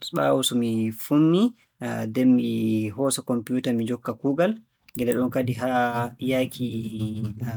ɓaawo so mi fummii. Nden mi hoosa kompuuta mi jokka kuugal. Gila ɗon kadi haa yahki